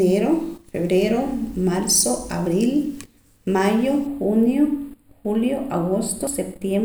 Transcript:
Enero febrero marzo abril mayo junio julio agosto septiembre